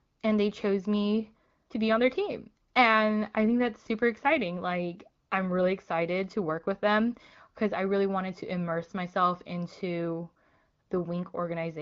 and they chose me to be on their team. And I think that's super exciting. Like, I'm really excited to work with them because I really wanted to immerse myself into the WINC organization.